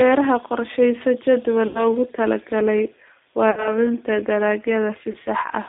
Beeraha Qorshayso jadwal loogu talagalay waraabinta dalagyada si sax ah.